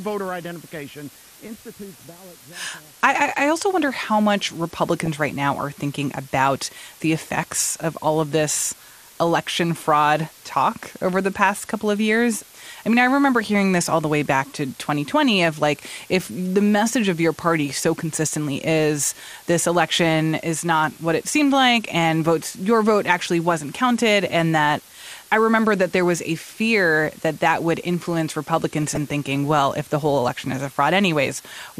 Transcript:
voter identification, institutes ballot drop-off. I, I also wonder how much Republicans right now are thinking about the effects of all of this election fraud talk over the past couple of years. I mean, I remember hearing this all the way back to 2020 of like, if the message of your party so consistently is this election is not what it seemed like and votes, your vote actually wasn't counted. And that I remember that there was a fear that that would influence Republicans in thinking, well, if the whole election is a fraud anyways,